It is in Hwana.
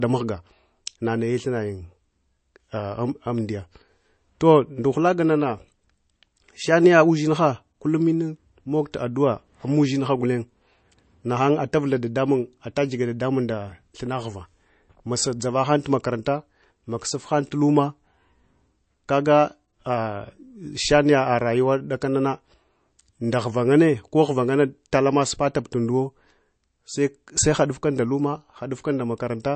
Nanaye thunnayun amdiya toh nɗuhwa nganana shaniya ushinha kullum yun tumok addua umushinha gwenye nahanye atvula dadamun agika dadamun da ndathumna ghuva masa ɗzavahan tumakaranta makusuf hanye tuluma, kaga shaniya a rayuwa kudakana nɗa ghuva nganne, ko ghura nganne talama supatabu tunduwo sehadufka nda luma hadufka nda makaranta